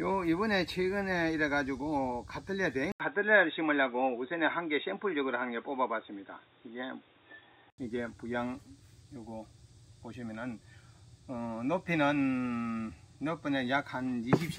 요 이번에 최근에 이래 가지고 가틀레 대인 가틀레를 심으려고 우선에 한 개 샘플적으로 한 개 뽑아 봤습니다 이게 이게 부양 요거 보시면은 어, 높이는 높이는 약 한 20cm